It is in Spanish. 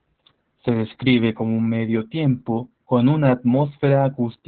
Se describe como un medio tiempo con una atmósfera acústica.